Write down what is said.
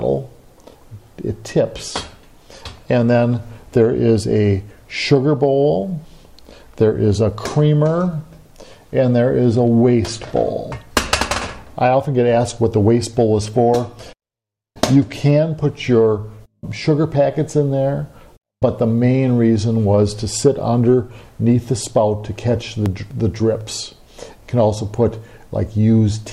kettle. It tips. And then there is a sugar bowl there is a creamer, and there is a waste bowl. I often get asked what the waste bowl is for. You can put your sugar packets in there, but the main reason was to sit underneath the spout to catch the, the drips. You can also put like used